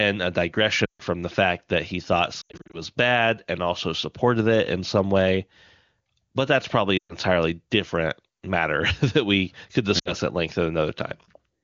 a digression from the fact that he thought slavery was bad and also supported it in some way. But that's probably entirely different matter that we could mm-hmm. discuss at length at another time.